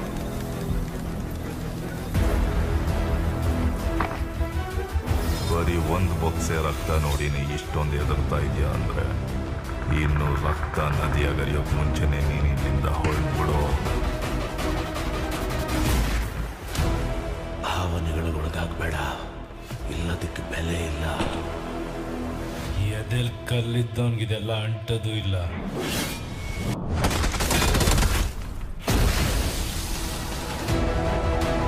ಒಂದು ಬೊಕ್ಸೆ ರಕ್ತ ನೀ ಇಷ್ಟೊಂದು ಎದುರ್ತಾ ಇದೆಯಾ ಅಂದ್ರೆ ಇನ್ನು ರಕ್ತ ನದಿ ಅಗರಿಯೋಕ್ಕೆ ಮುಂಚೆನೆ ನೀನು ಇಲ್ಲಿಂದ ಹೊಳ್ಬಿಡು ಭಾವನೆಗಳಿಗೊಳಗಾಗ್ಬೇಡ ಇಲ್ಲದಕ್ಕೆ ಬೆಲೆ ಇಲ್ಲ ಎದೆಲ್ ಇದೆಲ್ಲ ಅಂಟದು ಇಲ್ಲ